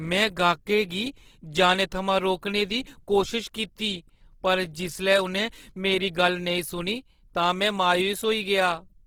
में गाह्कें गी जाने थमां रोकने दी कोशश कीती पर जिसलै उʼनें मेरी गल्ल नेईं सुनी तां में मायूस होई गेआ।